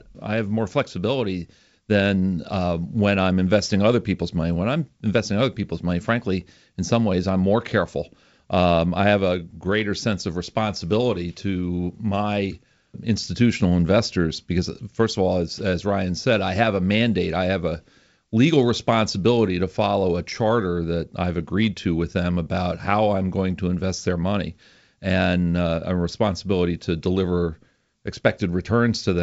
I have more flexibility than uh, when I'm investing other people's money. When I'm investing other people's money, frankly, in some ways, I'm more careful. Um, I have a greater sense of responsibility to my institutional investors because, first of all, as, as Ryan said, I have a mandate. I have a legal responsibility to follow a charter that I've agreed to with them about how I'm going to invest their money and uh, a responsibility to deliver expected returns to